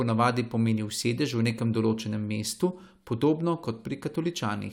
ponavadi pomenil sedež v nekem določenem mestu, podobno kot pri katoličanih.